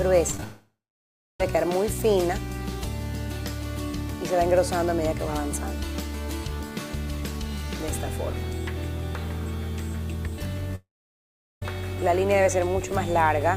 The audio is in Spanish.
gruesa. debe quedar muy fina y se va engrosando a medida que va avanzando. De esta forma. La línea debe ser mucho más larga